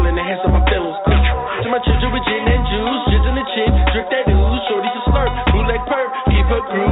ceiling, the hands of my feelings. To my children with gin and juice. Jizz in the chin, Drink that ooze. Shorties a slurp, bootleg perp her groove,